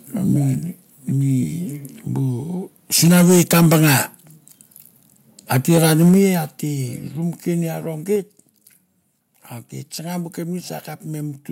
mi- mi bu sinavei ta banga. A te ranmei, a te rumkein e aro geit, a te tsona bu ke pneits a kap me mjtjr